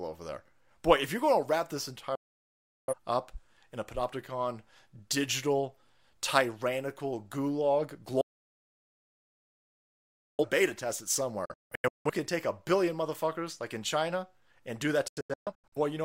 over there. Boy, if you're going to wrap this entire up in a panopticon digital tyrannical gulag, globalist beta test it somewhere. And when you can take a billion motherfuckers like in China and do that to them, boy, you know